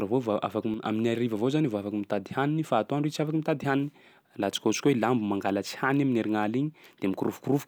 avao vao afak- amin'ny hariva avao zany i vao afaky mitady hany fa atoandro i tsy afaky mitady hany. Alantsika ohatsy koa hoe lambo mangalatsy hany amin'ny herignaly igny de mikorofokorofoky